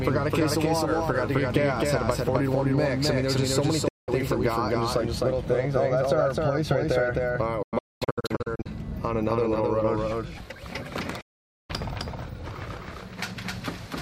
mean, forgot a case of water, forgot to get gas, had to buy 41 mix. I mean, there was just so many things that we forgot and just like little things. Oh, that's our place right there. All right, we're about to turn on another little road.